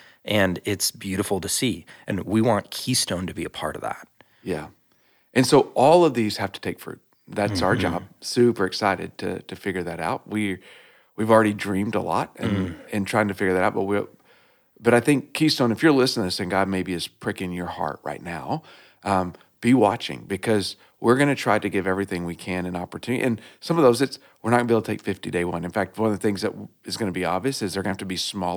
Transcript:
and it's beautiful to see. And we want Keystone to be a part of that. Yeah. And so all of these have to take fruit. That's mm-hmm. our job. Super excited to to figure that out. We we've already dreamed a lot and mm. and trying to figure that out, but we but I think Keystone, if you're listening to this and God maybe is pricking your heart right now, um, be watching because we're going to try to give everything we can an opportunity. And some of those, it's we're not going to be able to take 50 day one. In fact, one of the things that is going to be obvious is they're going to have to be smaller